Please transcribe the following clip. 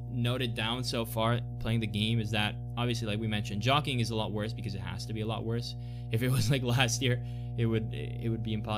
noted down so far playing the game is that obviously, like we mentioned, jockeying is a lot worse because it has to be a lot worse. If it was like last year, it would it would be